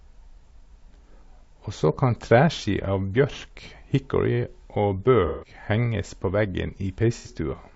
Og så kan treski av bjørk, hickory og bøk henges på veggen i peisestua.